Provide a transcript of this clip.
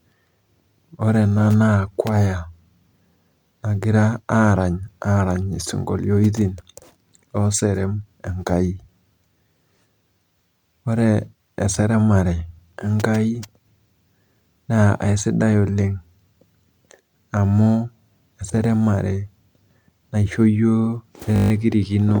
ore ena na kuaya nagira nagira arany arany sinkolioni loserem enkai, ore eseremare enkae na aisidai oleng amu eseremare naisho yiok pemekirikino